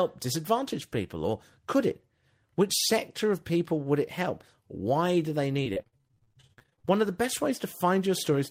help disadvantaged people or could it? Which sector of people would it help? Why do they need it? One of the best ways to find your story is